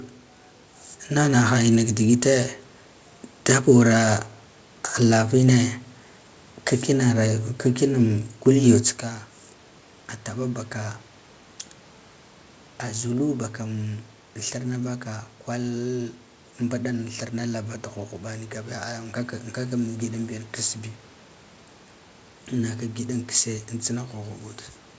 nigha nighaha ina ha digite daba usa lavina kakina rayu kakina ngulyo tsika gul yo tsika a taɓa ɓaka azulu ɓaka n thirna vaka kwal mbuɗan thirna lava d a ghuɓghuɓa nga, ngakan ngidan biyeen kasabi an naka giɗan kisse an tsina ghubghubo ud